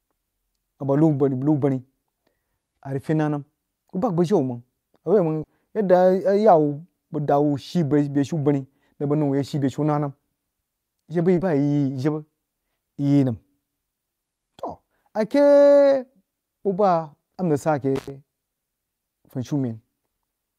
abo liu bani liu bani a rig fyen ngnəm uh bahg bəg jaw mang a rig uoi mang yadda a yanu bəg dawa shii beshi bani nang bəg nəu wuh ye shii beshi nanəm ashe bəi yi bah a yi jibə yi yi nəm to a-keh bubah a mrig sah ke funishumen